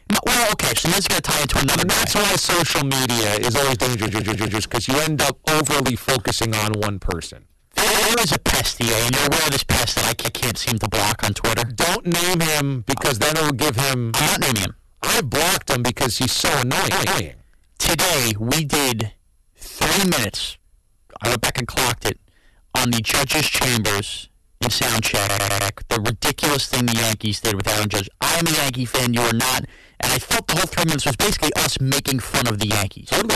Well, okay, so it's going to tie into another and guy. That's why social media is always dangerous because you end up overly focusing on one person. There is a pest, EA, and you're aware of this pest that I can't seem to block on Twitter. Don't name him because then it'll give him. I'm not naming him. I have blocked him because he's so annoying. Today, we did three minutes. I went back and clocked it on the judges' chambers in sound check, the ridiculous thing the Yankees did with Aaron Judge. I am a Yankee fan, you are not. And I felt the whole three minutes was basically us making fun of the Yankees. Totally.